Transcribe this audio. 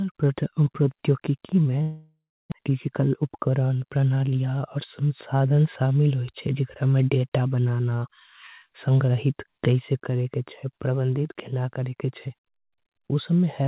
प्रत्योकीकी में दिजिकल उपकरण प्रणालिया और सम्सादन। सामिल होईच्छे जिगरा में डेटा बनाना संगरहित कैसे। करेकेच्छे प्रवंदेत खिला करेकेच्छे उसमें हैर